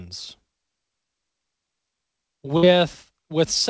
with with